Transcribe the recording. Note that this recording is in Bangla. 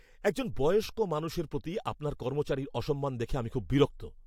একজন বয়স্ক মানুষের প্রতি আপনার কর্মচারীর অসম্মান দেখে আমি খুব বিরক্ত।